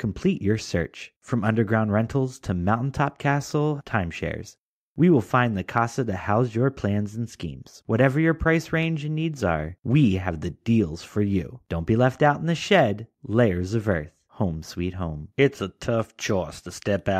complete your search from underground rentals to mountaintop castle timeshares. We will find the casa to house your plans and schemes. Whatever your price range and needs are, we have the deals for you. Don't be left out in the shed. Layers of Earth. Home sweet home. It's a tough choice to step out